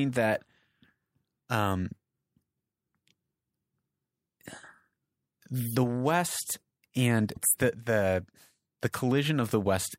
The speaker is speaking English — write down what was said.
that, um, the West and it's the, the, the collision of the West